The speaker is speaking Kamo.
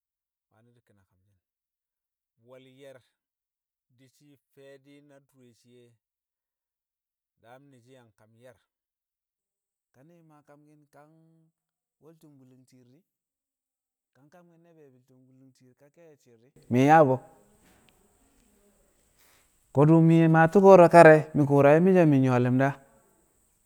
wani̱ di̱kki̱n kamshi̱n, wẹl yẹr di̱ shii fi̱ye̱di̱ na dure shiye daam nẹ shiye a nkam yẹr Ka ni̱bi̱ maa kamki̱n ka nwel tumbulung tiir di̱, ka nkamki̱n ne be̱e̱bi̱ tumbulung tiir ka nke̱e̱shi̱ shi̱i̱r mi̱ nyaa bu̱, ko̱dṵ mi̱yẹ mmaa tṵko̱ro̱ kar e̱ mi̱ ku̱u̱rashi̱ mi̱ so̱ mi̱ nyṵwo̱ li̱mda,